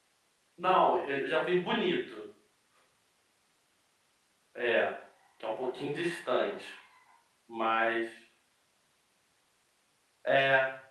Não, eu, eu já fui em Bonito, é, que é um pouquinho distante, mas é,